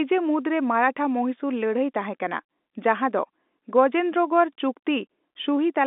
ᱠᱟᱹᱭᱡᱟᱹ ᱢᱩᱫᱽᱨᱮ ᱢᱟᱨᱟᱴᱷᱟᱼᱢᱚᱦᱤᱥᱩᱨ ᱞᱟᱹᱲᱦᱟᱹᱭ ᱛᱟᱸᱦᱮ ᱠᱟᱱᱟ ᱾ ᱡᱟᱦᱟᱫᱚ ᱜᱚᱡᱮᱱᱫᱨᱚᱜᱚᱲ ᱪᱩᱠᱛᱤ ᱥᱩᱦᱤ